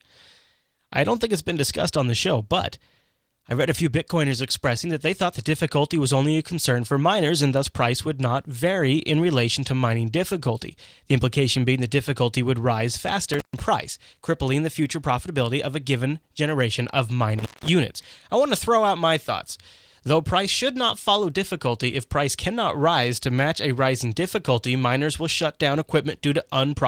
I don't think it's been discussed on the show, but I read a few Bitcoiners expressing that they thought the difficulty was only a concern for miners and thus price would not vary in relation to mining difficulty. The implication being the difficulty would rise faster price, crippling the future profitability of a given generation of mining units. I want to throw out my thoughts. Though price should not follow difficulty, if price cannot rise to match a rising difficulty, miners will shut down equipment due to